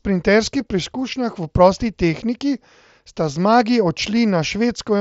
sprinterskih preizkušnjah v prosti tehniki sta zmagi odšli na Švedsko